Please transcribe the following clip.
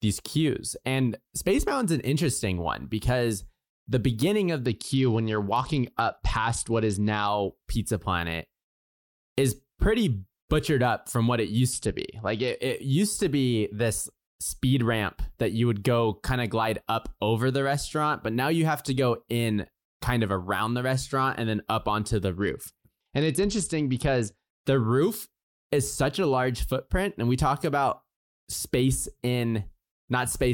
these queues? And Space Mountain's an interesting one because the beginning of the queue when you're walking up past what is now Pizza Planet is pretty butchered up from what it used to be. Like it, it used to be this speed ramp that you would go kind of glide up over the restaurant, but now you have to go in kind of around the restaurant and then up onto the roof. And it's interesting because the roof is such a large footprint. And we talk about space in, not space